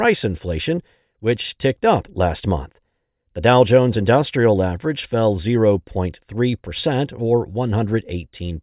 price inflation, which ticked up last month. The Dow Jones Industrial Average fell 0.3% or 118